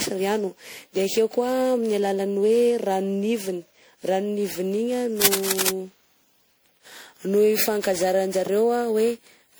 riano de akeo koà amin'ny alalan'ny hoe ranoniviny ranoniviny igny no no hifankazaranjareo hoe